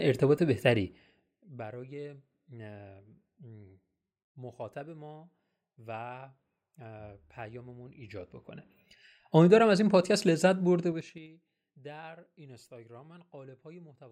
ارتباط بهتری برای مخاطب ما و پیاممون ایجاد بکنه امیدوارم از این پادکست لذت برده باشی در اینستاگرام من قالب های محتوایی